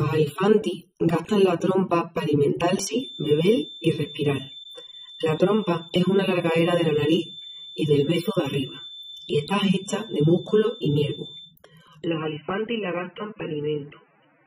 alifantis gastan la trompa pa alimental-si, bebel i respiral. La trompa es una alargaera dela narís i del beçu d'arriba, i está hecha de músculus i niervus. Los alifantis la gastan pa alimentus,